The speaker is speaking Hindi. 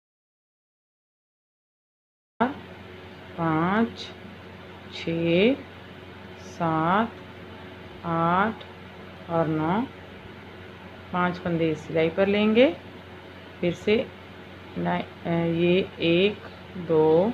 पाँच छ सात आठ और नौ पांच फंदे सिलाई पर लेंगे फिर से ये एक दो